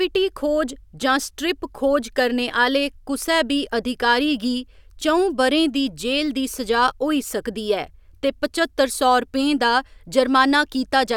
cavity खोज जां strip खोज करने आह्‌‌‌ले कुसै बी अधिकारी गी च'ऊं ब'रें दी जेल दी स'जा होई सकदी ऐ ते पच्हत्तर सौ रपेंऽ दा जर्माना कीता